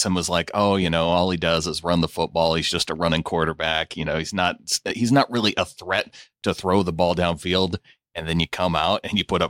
was like, oh, you know, all he does is run the football. He's just a running quarterback. You know, he's not he's not really a threat to throw the ball downfield. And then you come out and you put up